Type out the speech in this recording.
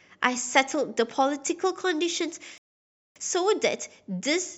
I settled the political conditions so that this